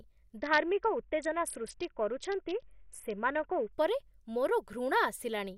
ଧାର୍ମିକ ଉତ୍ତେଜନା ସୃଷ୍ଟି କରୁଛନ୍ତି, ସେମାନଙ୍କ ଉପରେ ମୋର ଘୃଣା ଆସିଲାଣି।